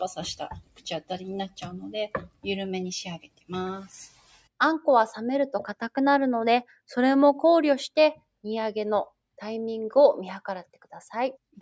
パサした口当たりになっちゃうので緩めに仕上げてますあんこは冷めると硬くなるのでそれも考慮して煮揚げのタイミングを見計らってください